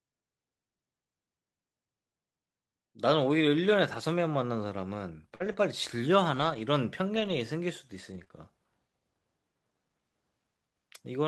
나는 오히려 1년에 5명 만난 사람은 빨리빨리 질려하나? 이런 편견이 생길 수도 있으니까. 이거는